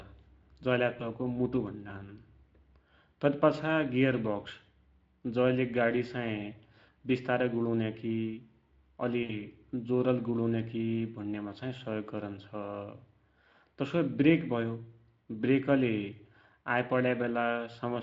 जैलाइ तैको मुटु भुण्णान। ततिपछा गेयर बक्स, जैले गाडीलाई बिस्तारै गुडुन्याकि, अलि जोरले गुडुन्याकि भुण्यामा सहयोग गरुन्छ। तसोई ब्रेक भयो, ब्रेकले आइपड्या बेला समस्या